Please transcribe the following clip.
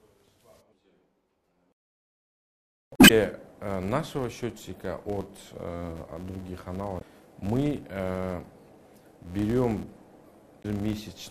Отличие э, нашего счетчика от, э, от других аналогов, мы э, берем ежемесячные,